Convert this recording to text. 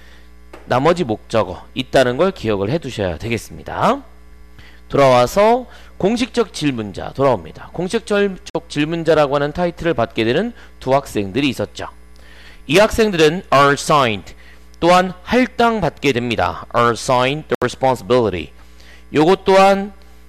나머지 목적어 있다는 걸 기억을 해 두셔야 되겠습니다 돌아와서 공식적 질문자 돌아옵니다 공식적 질문자라고 하는 타이틀을 받게 되는 두 학생들이 있었죠 이 학생들은 are assigned 또한 할당받게 됩니다. are assigned the responsibility. 요것 또한